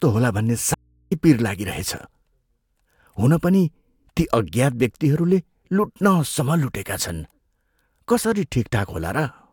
होला भन्ने साह्रै पिर लागिरहेछ। हुन पनि ती अज्ञात व्यक्तिहरूले लुट्नसम्म लुटेका छन्। कसरी ठिकठाक होला र?